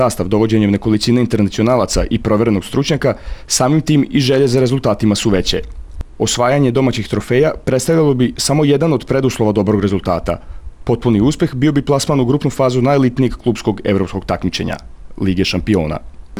sastav dovođenjem nekolicine internacionalaca i proverenog stručnjaka, samim tim i želje za rezultatima su veće. Osvajanje domaćih trofeja predstavljalo bi samo jedan od preduslova dobrog rezultata. Potpuni uspeh bio bi plasman u grupnu fazu najelitnijeg klubskog evropskog takmičenja, Lige šampiona.